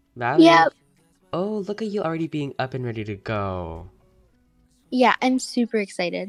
Valerie? Yep. Oh, look at you already being up and ready to go. Yeah, I'm super excited.